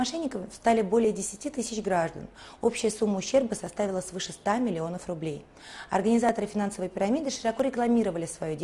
мошенников стали более 10 тысяч граждан. Общая сумма ущерба составила свыше 100 миллионов рублей. Организаторы финансовой пирамиды широко рекламировали свою